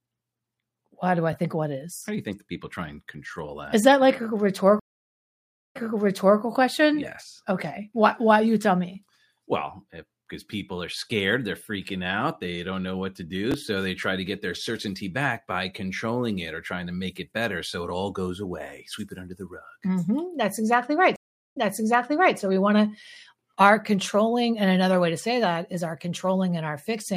Why do I think what is? How do you think the people try and control that? Is that like a rhetorical question? Yes. Okay. Why? Why you tell me? Well, if because people are scared, they're freaking out, they don't know what to do, so they try to get their certainty back by controlling it or trying to make it better so it all goes away, sweep it under the rug. Mm-hmm. That's exactly right. So we want to our controlling and another way to say that is our controlling and our fixing